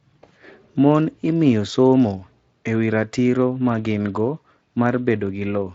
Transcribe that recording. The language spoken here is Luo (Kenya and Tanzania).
Mon imiyo somo e wi ratiro ma gin-go mar bedo gi lowo.